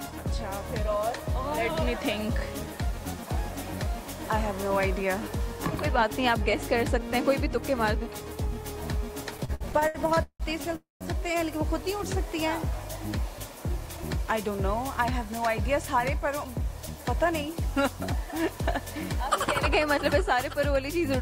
अच्छा फिर और let me think I have no idea कोई बात नहीं आप गेस कर सकते हैं कोई भी तुक्के मार दे पर बहुत तेज चल सकते हैं लेकिन वो खुद ही उठ सकती हैं I don't know I have no idea सारे पर पता नहीं कहने कहीं मतलब है सारे पर वाली चीज़